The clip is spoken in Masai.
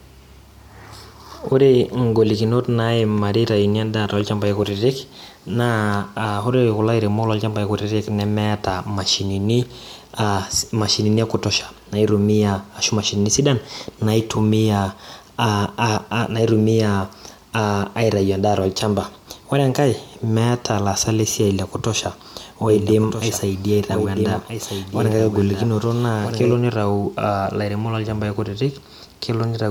Ore inkolikinot naimari eitauni endaa tolchambai kutitik naa